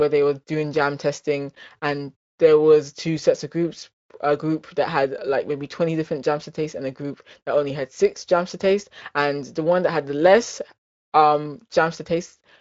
where they were doing jam testing and there was two sets of groups a group that had like maybe 20 different jams to taste and a group that only had six jams to taste and the one that had the less um jams to taste